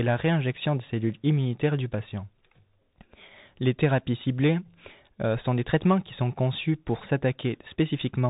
la réinjection de cellules immunitaires du patient. Les thérapies ciblées euh, sont des traitements qui sont conçus pour s'attaquer spécifiquement